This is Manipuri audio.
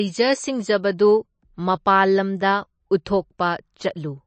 ꯍꯩꯖ ꯁꯤꯡꯖꯕꯗꯨ ꯃꯄꯥꯜ ꯂꯝꯗ ꯎꯠꯊꯣꯛꯄ ꯆꯠꯂꯨ꯫